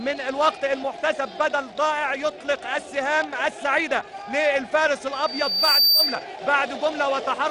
من الوقت المحتسب بدل ضائع يطلق السهام السعيده للفارس الابيض بعد جمله بعد جمله وتحرك